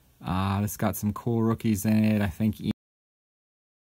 Uh, it's got some cool rookies in it. I think Ian